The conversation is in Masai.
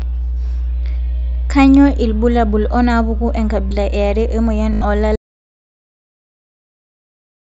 Kainyio irbulabul onaapuku enkabila e are O emuoyian oolala